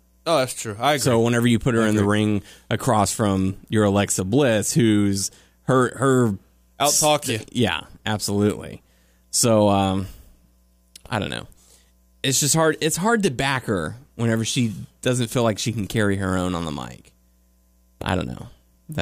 Oh, that's true. I agree. So whenever you put her in the ring across from your Alexa Bliss, who's her her out talk you, yeah, absolutely. So um, I don't know. It's just hard. It's hard to back her whenever she doesn't feel like she can carry her own on the mic. I don't know. That's